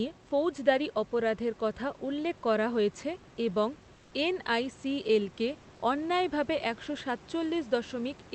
ফৌজদারি অপরাধের কথা উল্লেখ করা হয়েছে এবং এন.আই.সি.এল কে অন্যায়ভাবে একশো সাতচল্লিশ দশমিক